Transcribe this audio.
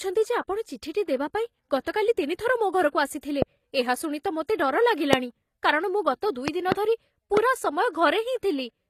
କହୁଛନ୍ତି ଯେ ଆପଣ ଚିଠିଟି ଦେବାପାଇଁ ଗତକାଲି ତିନି ଥର ମୋ ଘରକୁ ଆସିଥିଲେ, ଏହା ଶୁଣି ତ ମୋତେ ଡର ଲାଗିଲାଣି, କାରଣ ମୁଁ ଗତ ଦୁଇ ଦିନ ଧରି ପୂରା ସମୟ ଘରେ ହିଁ ଥିଲି,